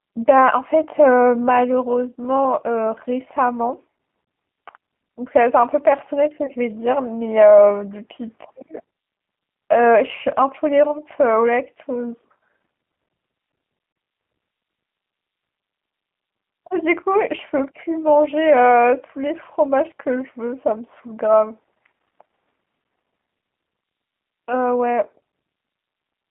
Bah, en fait, euh, malheureusement, euh, récemment, donc, euh, c'est un peu personnel ce que je vais dire, mais euh, depuis, euh, je suis intolérante euh, au lactose. Et Du coup, je peux plus manger euh, tous les fromages que je veux, ça me saoule grave. Euh, ouais.